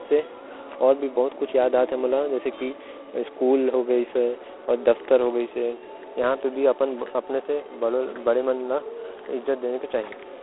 करना चाही।